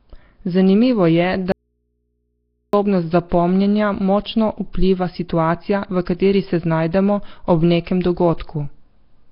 Zanimivo je, sposobnost zapomnjenja močno vpliva situacija, v kateri se znajdemo ob nekem dogodku.